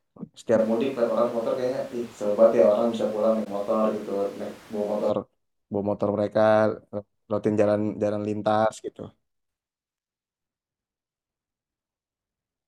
setiap mudik lihat orang naik motor kayaknya ih seru banget ya orang bisa pulang naik motor gitu, naik bawa motor bawa motor mereka lewatin jalan jalan lintas gitu.